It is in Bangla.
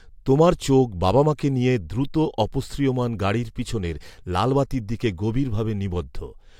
তোমার চোখ বাবা মাকে নিয়ে দ্রুত অপসৃয়মান গাড়ির পিছনের লাল বাতির দিকে গভীর ভাবে নিবদ্ধ